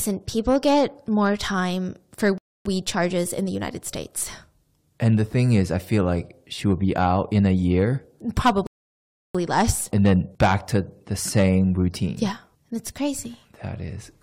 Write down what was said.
Listen, people get more time for weed charges in the United States. And the thing is, I feel like she will be out in a year. Probably less. And then back to the same routine. Yeah. That's crazy. That is